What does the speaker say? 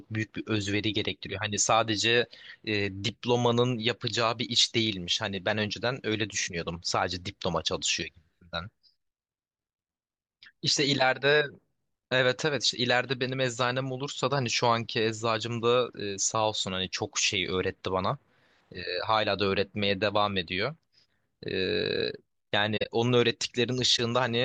büyük bir özveri gerektiriyor. Hani sadece e, diplomanın yapacağı bir iş değilmiş. Hani ben önceden öyle düşünüyordum. Sadece diploma çalışıyor gibisinden. İşte ileride Evet evet işte ileride benim eczanem olursa da hani şu anki eczacım da e, sağ olsun hani çok şey öğretti bana. E, hala da öğretmeye devam ediyor. E, yani onun öğrettiklerinin ışığında hani